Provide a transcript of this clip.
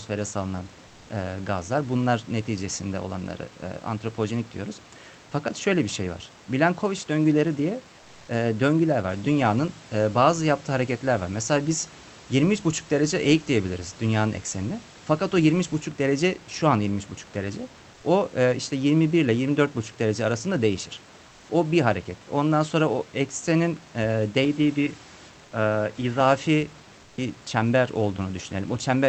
salınan e, gazlar. Bunlar neticesinde olanları e, antropojenik diyoruz. Fakat şöyle bir şey var. Milankovic döngüleri diye e, döngüler var. Dünyanın e, bazı yaptığı hareketler var. Mesela biz 23,5 derece eğik diyebiliriz dünyanın eksenine. Fakat o 23,5 derece şu an 23,5 derece. O e, işte 21 ile 24,5 derece arasında değişir. O bir hareket. Ondan sonra o eksenin e, değdiği bir e, izafi bir çember olduğunu düşünelim. O çember